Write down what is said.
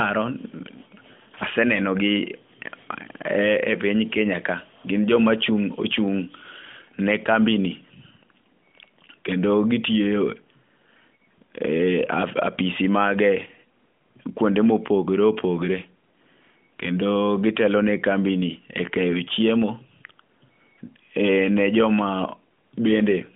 aparo aseneno gi e piny Kenya ka gin joma chung' ochung' ne kambi ni kendo gitiyo e apisi mag kuonde mopogre opogre, kendo gitelo ne kambi ni e ekeyo chiemo e ne joma bende